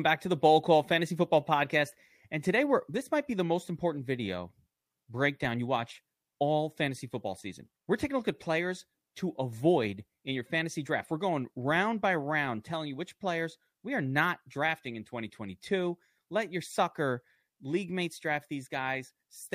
back to the Bowl Call Fantasy Football Podcast. And today we're this might be the most important video breakdown you watch all fantasy football season. We're taking a look at players to avoid in your fantasy draft. We're going round by round telling you which players we are not drafting in 2022. Let your sucker league mates draft these guys. Stay